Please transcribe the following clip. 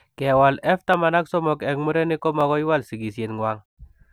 Kewal F taman ak somok eng murenik komagoiwal sigisiet ngwang